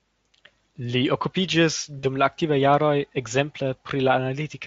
Li okupiĝis dum la aktivaj jaroj ekzemple pri la analitika